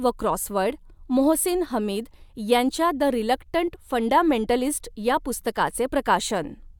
व क्रॉसवर्ड मोहसीन हमीद यांच्या the reluctant fundamentalist' या पुस्तकाचे प्रकाशन.